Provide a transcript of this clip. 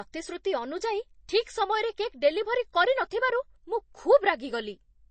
ପ୍ରତିଶୃତି ଅନୁଯାୟୀ ଠିକ୍ ସମୟରେ କେକ୍ ଡେଲିଭରି କରିନଥିବାରୁ ମୁଁ ଖୁବ୍ ରାଗିଗଲି।